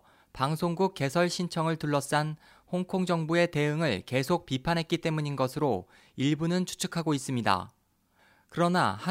방송국 개설 신청을 둘러싼 홍콩 정부의 대응을 계속 비판했기 때문인 것으로 일부는 추측하고 있습니다. 그러나 한